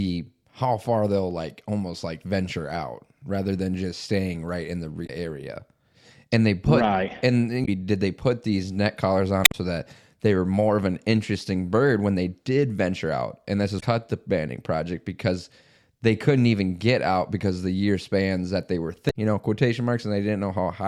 how far they'll like almost like venture out rather than just staying right in the region the area and they put right. and did they put these neck collars on so that they were more of an interesting bird when they did venture out and this is cut the banding project because they couldn't even get out because the year spans that they were you know quotation marks and they didn't know how high